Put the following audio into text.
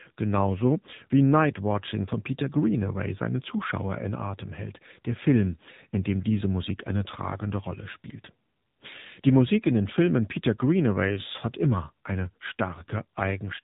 genauso wie Night Watching von Peter Greenaway seine Zuschauer in Atem hält, der Film, in dem diese Musik eine tragende Rolle spielt. Die Musik in den Filmen Peter Greenaways hat immer eine starke